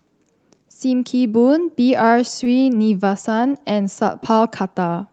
Sim Kee Boon B R Sreenivasan and Sat Pal Khattar